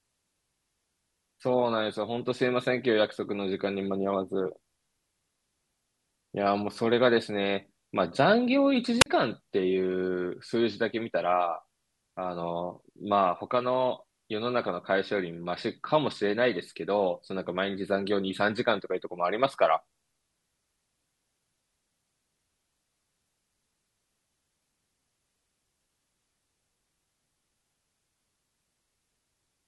そうなんですよ。ほんとすいません。今日約束の時間に間に合わず。いやー、もうそれがですね、まあ残業1時間っていう数字だけ見たら、あの、まあ他の世の中の会社よりマシかもしれないですけど、そのなんか毎日残業2、3時間とかいうとこもありますから。